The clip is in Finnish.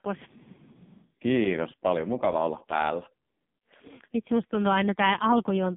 Markus. Kiitos paljon, mukava olla täällä. Vitsi, musta tuntuu aina tämä alkujuonto